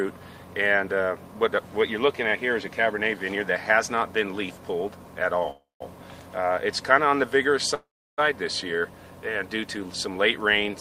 And uh, what the, what you're looking at here is a Cabernet vineyard that has not been leaf pulled at all. Uh, it's kind of on the vigorous side this year and due to some late rains